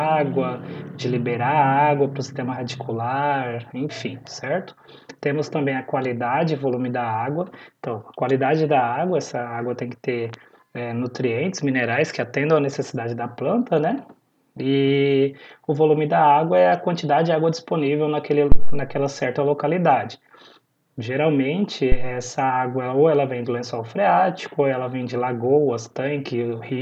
água, de liberar água para o sistema radicular, enfim, certo? Temos também a qualidade e volume da água. Então, a qualidade da água, essa água tem que ter é, nutrientes, minerais que atendam à necessidade da planta, né? E o volume da água é a quantidade de água disponível naquele, naquela certa localidade. Geralmente, essa água ou ela vem do lençol freático, ou ela vem de lagoas, tanques,